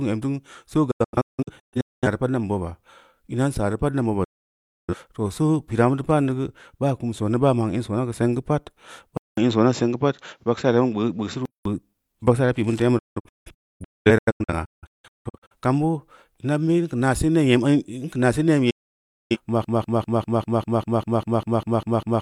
tukunu’u so gan kan gə i’na’a’ ansa’a ri gə nda’an kan boba’a ‘ina’a’ ənsa’a ri pa’at nda’an boba’a toh so pi’ira’an də pa’an de gababb kum soné ba’a ma’an in sané ka sengil a’at vaksa da’a pi’i ban temu’u ra ko’o gboro’o lega nda’a nmebe an ka’ na’a senyee nyem anka na’a senyéeən da’a mba’a wpng